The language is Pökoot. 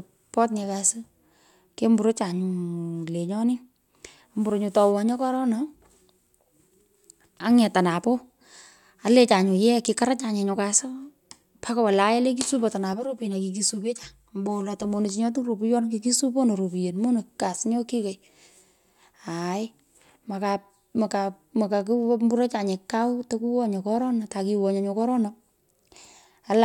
nye kasi, kemburocha nyuu lenyoni. Mburo nyu ato wonyi korona ang’etan napoo. olecha nyu yee mokikaracha nye kusi mbaka wolaye le kisupoto ropyen walae kikusopecha ombwolo tomo ono chi nyo tiny ropuyon kikusupo ono ropyen, mono kasi nyo kiyioi. Aoi maku makakumbracha nye kaw tokuwanyi, korona. Takiwonyi nyo korona ala